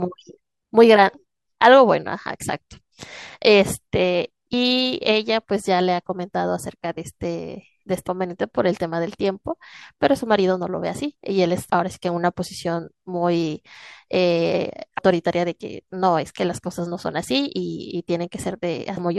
muy, muy gran, algo bueno, ajá, exacto. Este, y ella pues ya le ha comentado acerca de este, de este inconveniente por el tema del tiempo, pero su marido no lo ve así y él está ahora sí que en una posición muy eh, autoritaria de que no, es que las cosas no son así y, y tienen que ser de así como yo